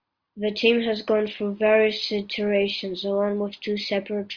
The team has gone through various iterations, along with two separate